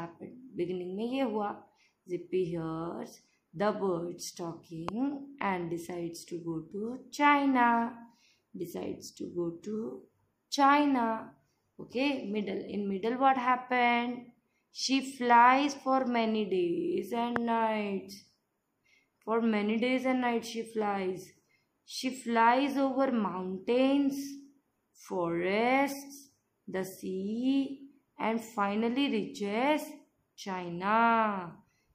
happened. Beginning ye hua. Zippy hears the birds talking and decides to go to China. Decides to go to China okay middle in middle what happened she flies for many days and nights for many days and nights she flies she flies over mountains forests the sea and finally reaches china